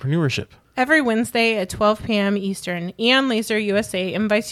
entrepreneurship? Every Wednesday at 12 p.m. Eastern, Aeon Laser USA invites